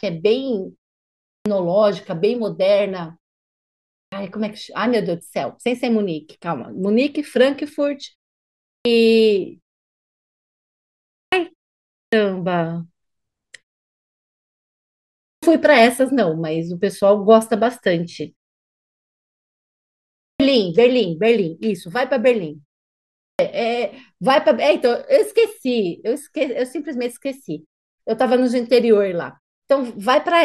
é bem tecnológica, bem moderna. Ai, como é que. ch- Ai, meu Deus do céu. Sem ser Munique, calma. Munique, Frankfurt e. Ai, caramba. fui para essas, não, mas o pessoal gosta bastante. Berlim, Berlim, Berlim. Isso, vai para Berlim. É, é, vai para. É, então, eu esqueci. Eu esqueci, eu simplesmente esqueci. Eu estava no interior lá. Então, vai para